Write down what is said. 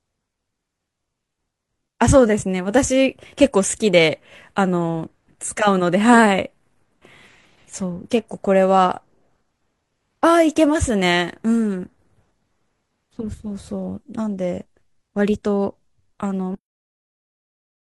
あそうですね私結構好きであの使うのではいそう結構これはあーいけますねうんそうそうそう。なんで、割と、あの、もし使うことがあった